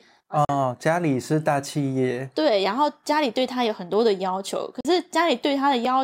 哦，家里是大企业，对，然后家里对她有很多的要求，可是家里对她的要